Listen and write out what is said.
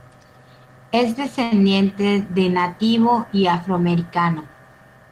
Es descendiente de nativo y afroamericano.